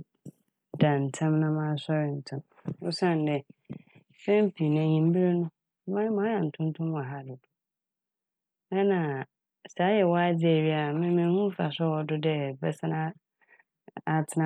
mɛda ntsɛm na masoɛr ntsɛm osiandɛ mpɛn pii no ewimber no ɔyɛ a ntonton wɔ ha dodo nna sɛ ayɛ w'adze ewie a me munnhu mfaso a ɔwɔ do dɛ ebɛsan a - atsena